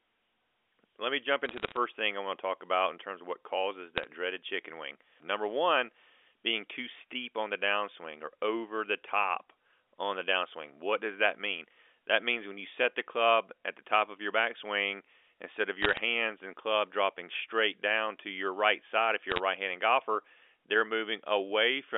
let me jump into the first thing I want to talk about in terms of what causes that dreaded chicken wing. Number one, being too steep on the downswing or over the top on the downswing. What does that mean? That means when you set the club at the top of your backswing, instead of your hands and club dropping straight down to your right side if you're a right-handed golfer they're moving away from